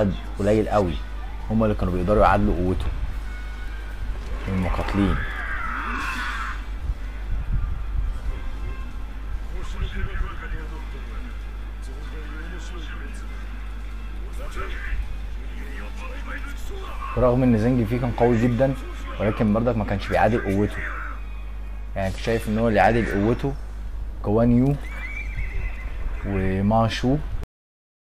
قليل قوي هما اللي كانوا بيقدروا يعادلوا قوته المقاتلين رغم ان زنجي فيه كان قوي جدا ولكن بردك ما كانش بيعادل قوته يعني كنت شايف ان هو اللي عادل قوته كوانيو وماشو